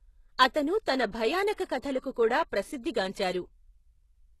అతను తన భయానక కథలకు కూడా ప్రసిద్ధి గాంచారు.